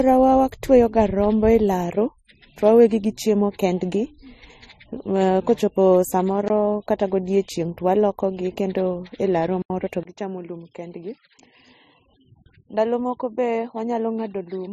aluorawa watyewoga rombo elaro to wawegi gi chiemo kendgi kochopo samoro kata godiochieng twalokogi kendo elaro moro togi chamo lum kendgi. Ndalo moko be wanyalo ng'ado lum